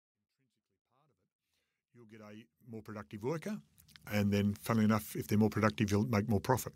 intrinsically part of it you'll get a more productive worker and then funnily enough if they're more productive you'll make more profit